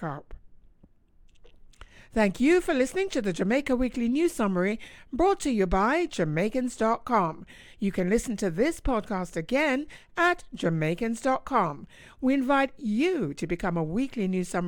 Cup. Thank you for listening to the Jamaica Weekly News Summary brought to you by Jamaicans.com. You can listen to this podcast again at Jamaicans.com. We invite you to become a weekly news summary